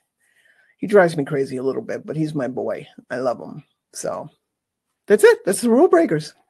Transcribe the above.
he drives me crazy a little bit but he's my boy i love him so that's it that's the rule breakers